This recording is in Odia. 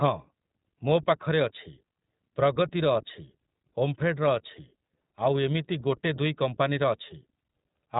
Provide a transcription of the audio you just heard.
ହଁ, ମୋ ପାଖରେ ଅଛି, ପ୍ରଗତିର ଅଛି, ଓମ୍ଫେଡ୍‌ର ଅଛି ଆଉ ଏମିତି ଗୋଟେ ଦୁଇ କମ୍ପାନୀର ଅଛି ।